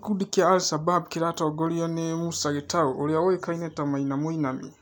gĩkũndĩ kĩa al-shabab kĩratongorĩo nĩ Musa Gĩtaũ ũrĩa ũĩkaine ta Maina Mũinami